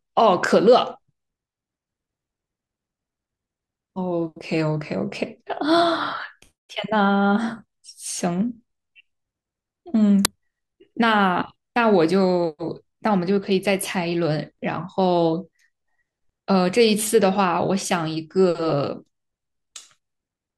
哦，可乐，OK OK OK 啊，那行，嗯，那那我就那我们就可以再猜一轮，然后呃，这一次的话，我想一个。